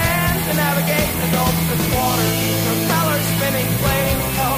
hand to navigate the gulf of water. Propeller spinning planes held